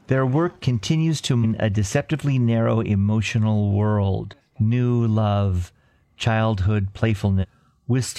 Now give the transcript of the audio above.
Their work continues to mine a deceptively narrow emotional world new love, childhood playfulness,